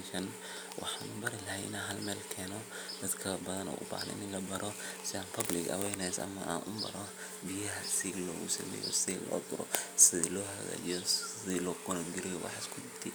bahashan ,wxa u bari lahay inan halmelkeno dadbadan o u bahan in labaro in public aweaness ama an u baro biyaha sithilosameyo, sithiloduru, sithilohagajiyo, sidilaconecgaryo wxas kudi